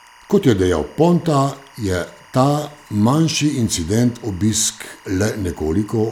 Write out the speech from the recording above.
Kot je dejal Ponta, je ta manjši incident obisk le nekoliko